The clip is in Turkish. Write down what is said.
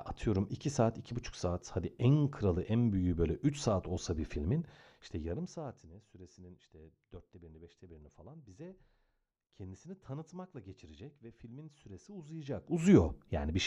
atıyorum 2 saat, 2,5 saat hadi en kralı, en büyüğü böyle 3 saat olsa bir filmin işte yarım saatini, süresinin işte dörtte birini, beşte birini falan bize kendisini tanıtmakla geçirecek ve filmin süresi uzayacak. Uzuyor yani bir